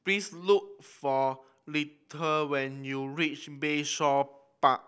please look for Lettie when you reach Bayshore Park